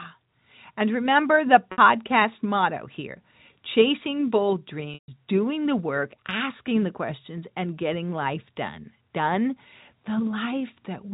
And remember the podcast motto here chasing bold dreams, doing the work, asking the questions, and getting life done. Done the life that